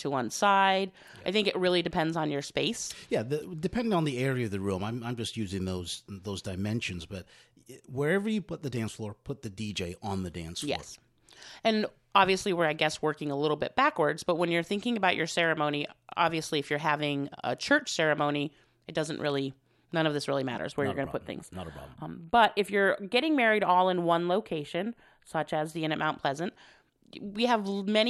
to one side? I think it really depends on your space. Yeah, the, depending on the area of the room. I'm I'm just using those those dimensions, but wherever you put the dance floor, put the DJ on the dance floor. Yes. And obviously, we're, I guess, working a little bit backwards, but when you're thinking about your ceremony, obviously, if you're having a church ceremony, it doesn't really, none of this really matters where Not you're going to put things. Not a problem. Um, but if you're getting married all in one location, such as the Inn at Mount Pleasant, we have many